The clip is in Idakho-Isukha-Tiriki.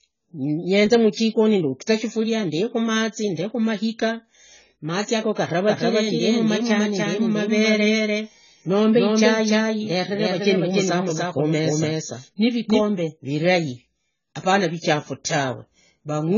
uyenze majikoni, wogizeekhu shifuria ndekhu mazi, nde khumaiga mazi gavavajire ndemu majani ndemu mavere, nombe ichai ndetevee vajeni vamusakhula khumesa. Nikikombe virai apana vikombe vichafu tawe, vugwi